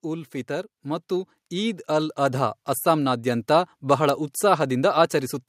ಉಲ್ ಫಿತರ್ ಮತ್ತು ಈದ್ ಅಲ್ ಅಧಾ ಅಸ್ಸಾಂನಾದ್ಯಂತ ಬಹಳ ಉತ್ಸಾಹದಿಂದ ಆಚರಿಸುತ್ತಾರೆ.